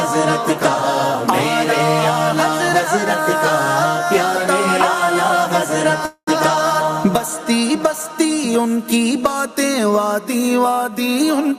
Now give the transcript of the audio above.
हजरत का मेरे आला हजरत का प्यारे आला हजरत का बस्ती बस्ती उनकी बातें वादी वादी उनका